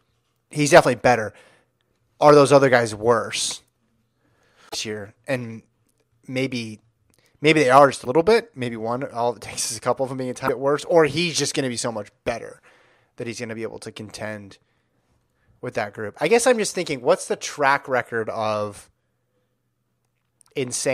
he's definitely better. Are those other guys worse? this year, and maybe maybe they are just little bit. Maybe one all it takes is a couple of them being a tiny bit worse, or he's just going to be so much better that he's going to be able to contend with that group. I guess I'm just thinking, what's the track record of insane